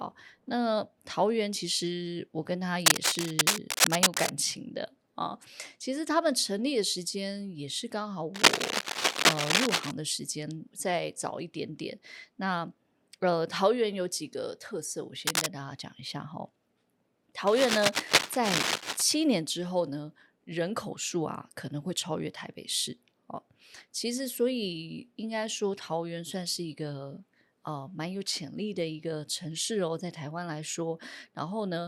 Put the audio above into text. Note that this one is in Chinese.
那桃园其实我跟他也是蛮有感情的啊。其实他们成立的时间也是刚好我呃入行的时间再早一点点。那呃桃园有几个特色，我先跟大家讲一下哈。桃园呢，在七年之后呢，人口数啊可能会超越台北市。哦，其实所以应该说桃园算是一个呃蛮有潜力的一个城市哦，在台湾来说，然后呢，